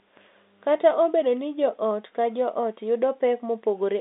Kata obedo ni joot ka joot yudo pek mopogore